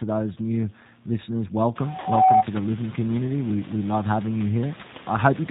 To those new listeners, welcome. Welcome to the Livin community. We, we love having you here. I hope you